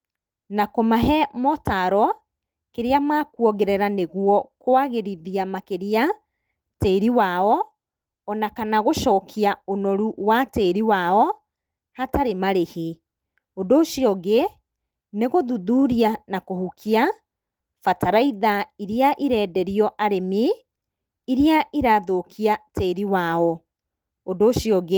na kũmahe maũtaro kĩrĩa mekuongerera, nĩguo kwagĩrithia makĩria tĩri wao, ona kana gũcokia ũnoru wa tĩri waao hatarĩ marĩhi. Ũndũ ũcio ũngĩ, nĩgũthuthuria na kũhukia bataraitha irĩa irenderio arĩmi, irĩa irathũkia tĩri wao. Ũndũ ũcio ũngĩ